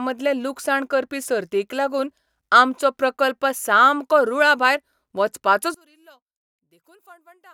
लुकसाण करपी सर्तीक लागून आमचो प्रकल्प सामको रूळाभायर वचपाचोच उरील्लो देखून फणफणटां